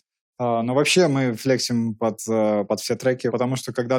А, но ну, вообще мы флексим под, э, под все треки, потому что когда